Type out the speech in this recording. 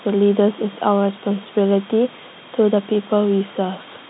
leaders is our responsibility to the people we serve